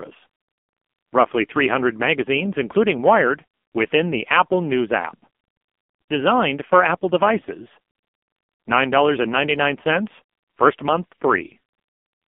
service. Roughly 300 magazines, including Wired, within the Apple News app. Designed for Apple devices, $9.99, first month free.